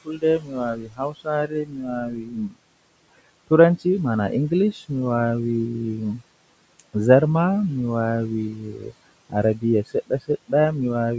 ngam maayo do don mari ndiyam haa nbder jei awawata yarugo ndiyamman yara loota loota limsema awada ko ayidi kala bi adamaajo fu don mai haaje